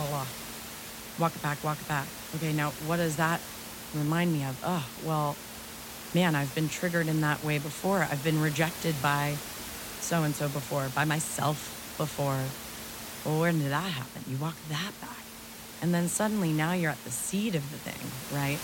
la, walk it back, walk it back. Okay, now what does that remind me of? Oh, well, man, I've been triggered in that way before. I've been rejected by so and so before, by myself before. Well, when did that happen? You walk that back. And then suddenly now you're at the seed of the thing, right?